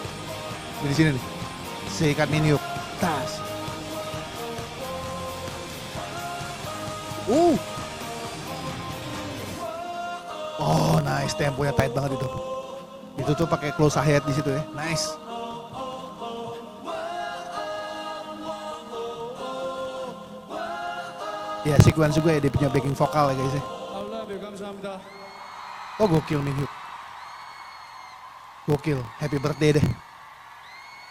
Di sini nih. Sikat Min Hyuk. Tas. Uh. Oh nice temponya tight banget itu. Ditutup pakai close ahead di situ ya. Nice. Ya, sequence juga ya dia punya backing vokal ya guys ya. Oh gokil Min Hyuk. Gokil, happy birthday deh.